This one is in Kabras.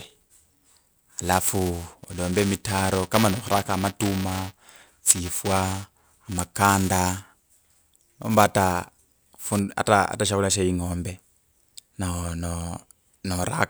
alafu olombe emitaro kama nokhuraka amatuma, tsifwa makanda nomba ata fu ata ata shakhulya sheing’. ombe no- no- noraka